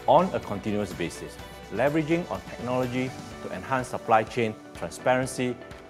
on a continuous basis, leveraging on technology to enhance supply chain transparency